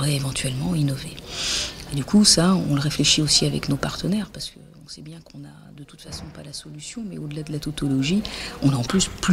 éventuellement innover. Et du coup, ça, on le réfléchit aussi avec nos partenaires, parce qu'on sait bien qu'on n'a de toute façon pas la solution, mais au-delà de la tautologie, on n'a en plus plus